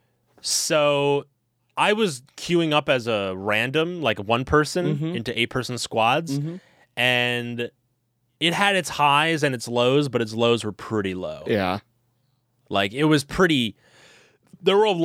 so I was queuing up as a random, like one person mm-hmm. into eight person squads, mm-hmm. and it had its highs and its lows, but its lows were pretty low. Yeah. Like it was pretty there were a